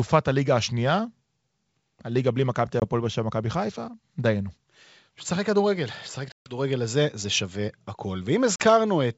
אלופת הליגה השנייה, הליגה בלי מכבי תל אביב, הפועל באר מכבי חיפה, דיינו. שחק כדורגל, שחק את הכדורגל הזה, זה שווה הכל. ואם הזכרנו את,